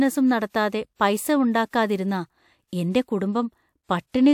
ബിസിനസും നടത്താതെ പൈസ ഉണ്ടാക്കാതിരുന്നാ എന്‍റെ കുടുംബം പട്ടിണി